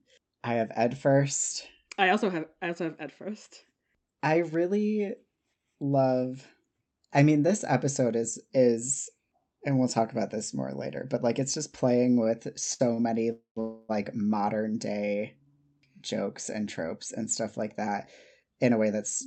I have Ed first. I also have I also have Ed first. I really love I mean this episode is is and we'll talk about this more later, but like it's just playing with so many like modern day jokes and tropes and stuff like that in a way that's